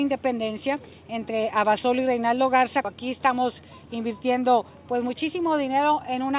Independencia entre Abasolo y Reinaldo Garza. Aquí estamos invirtiendo pues muchísimo dinero en una